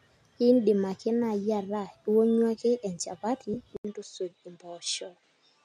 indim ake nai ataa iwonyu ake enchapati nitusuj imposho .